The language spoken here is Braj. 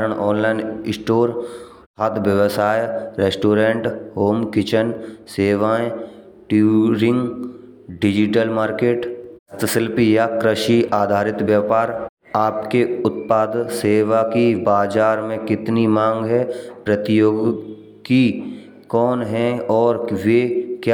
ऑनलाइन स्टोर, हाथ व्यवसाय रेस्टोरेंट, ओम किचन सेवाएं। डरिंग डिजिटल मार्केट, शिल्पी या कृषि आधारित व्यापार आपके उत्पाद के सेवा की बाजार में कितनी मांग है। प्रतियोगियों के कौन है और वे क्या